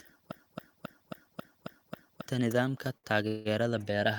nidaamka taageerada beeraha.